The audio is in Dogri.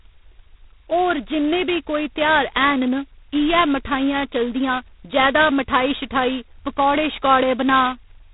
और जिन्ने बी कोई तेहार हैन न इ'यै मठाइयां चलदियां जैदा मठाई शठाई पकौड़े शकौड़े बना